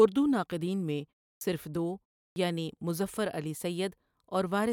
اُردو ناقدین میں صرف دو یعنی مظفر علی سیّد اور وارث